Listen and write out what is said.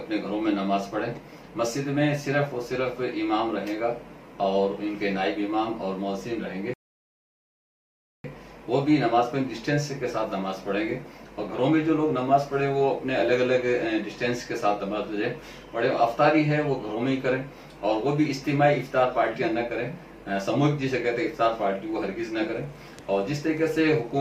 अपने घरों में नमाज पढ़े मस्जिद में सिर्फ और सिर्फ इमाम रहेगा और इनके नायब इमाम और मोहसिन रहेंगे वो भी नमाज में डिस्टेंस के साथ नमाज पढ़ेंगे और घरों में जो लोग नमाज पढ़े वो अपने अलग अलग डिस्टेंस के साथ नमाज पढ़े पढ़े अफ्तारी है वो घरों में ही करें और वो भी इज्तमाही इफ्तार पार्टियाँ न करें समूह जिसे कहते हैं इफ्तार पार्टी वो हरगिज न करें और जिस तरीके से हुकूमत